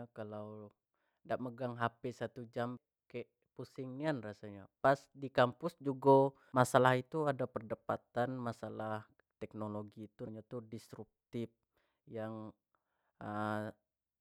kalau ndak megang hp 1 jambi pusingnya rasanya pas di kampus juga masalah itu ada perdebatan masalah teknologi itu namanya tuh distruktif yang